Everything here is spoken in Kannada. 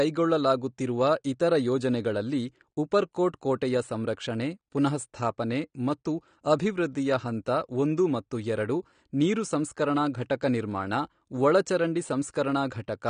ಕೈಗೊಳ್ಳಲಾಗುತ್ತಿರುವ ಇತರ ಯೋಜನೆಗಳಲ್ಲಿ ಉಪರ್ಕೋಟ್ ಕೋಟೆಯ ಸಂರಕ್ಷಣೆ, ಪುನಃಸ್ಥಾಪನೆ ಮತ್ತು ಅಭಿವೃದ್ಧಿಯ ಹಂತ ಒಂದು ಮತ್ತು ಎರಡು ನೀರು ಸಂಸ್ಕರಣಾ ಘಟಕ ನಿರ್ಮಾಣ, ಒಳಚರಂಡಿ ಸಂಸ್ಕರಣಾ ಘಟಕ,